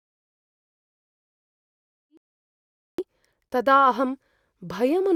नूतनानां जनानां मेलनं भवति तदा अहं भयम्